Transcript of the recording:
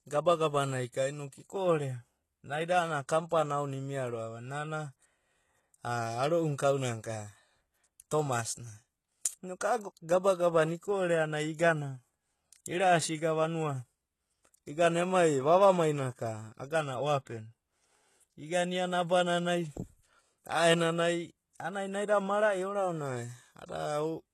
gabagaba nai ka inok iko'ore, naida a'ana kampa na aon imia ro'ava. Nana, aro'una kaunana ka thomas na. Inoku a'a gabagaba nai iko'ore a'anai igana ira'asi iga vanua na igana emai vavamai na ka aganana oape, igana iana abananai a'aenanai a'ana naida ai marai, oraonava e ada